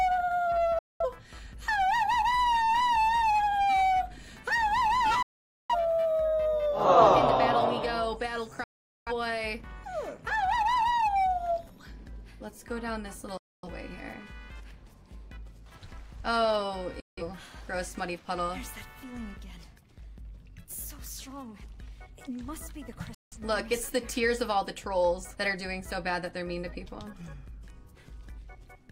cries ahoy. Let's go down this little hallway here. Oh, ew. Gross, muddy puddle. There's that feeling again. It's so strong. It must be the crystal. Look, it's the tears of all the trolls that are doing so bad that they're mean to people.